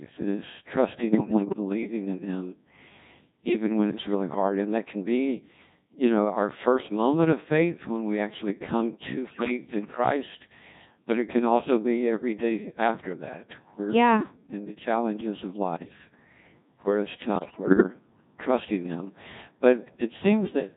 It is trusting in him, believing in him even when it's really hard and that can be you know our first moment of faith when we actually come to faith in Christ, but it can also be every day after that where yeah. in the challenges of life where it's tough, we're trusting Him. But it seems that